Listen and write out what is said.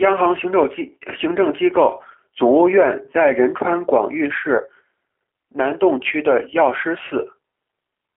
央行政机构总务院在仁川广域市南洞区的药师寺。